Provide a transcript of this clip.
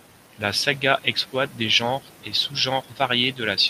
La saga exploite des genres et sous-genres variés de la